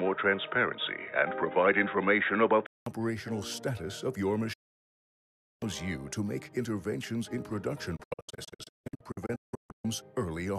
more transparency and provide information about the operational status of your machine. allows you to make interventions in production processes and prevent problems early